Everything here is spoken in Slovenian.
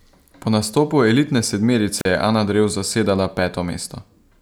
Po nastopu elitne sedmerice je Ana Drev zasedala peto mesto.